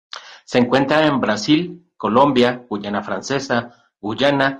Se encuentra en Brasil, Colombia, Guyana Francesa, Guyana,